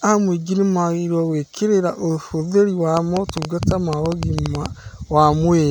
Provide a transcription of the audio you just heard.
a mũingĩ nĩmagĩrĩirwo gwĩkĩrĩra ũhũthĩri wa motungata ma ũgima wa mwĩrĩ